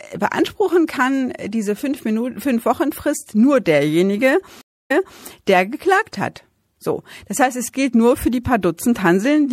beanspruchen kann diese fünf, Minuten, fünf Wochen Frist nur derjenige, der geklagt hat. So, das heißt, es gilt nur für die paar Dutzend Hanseln,